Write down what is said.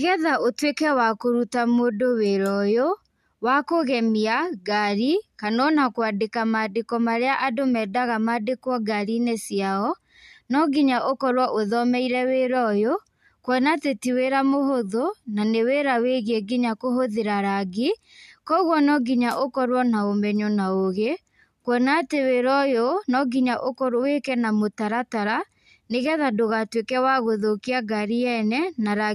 Nĩgetha ũtũĩke wa kũruta mũndũ wĩra ũyũ ,wa kũgemĩa ngarĩ, kana ona kwandĩka maandĩko mara andũ mendaga maandĩkwo ngari-ĩnĩ cĩao, no ngĩnya ũkorwo ũthomeĩre wĩra ũyũ kũona atĩ tĩ wĩra mũhũthũ, na nĩ wĩra wĩgiĩ ngĩnya kũhũthĩra rangĩ. koguo no ngĩnya ũkorwo na ũmenyo na ũgi kũona atĩ wĩra ũyũ no ngĩnya wĩke na mũtaratara nĩgetha ndũgatũike wa gũthũkia ngari yene, na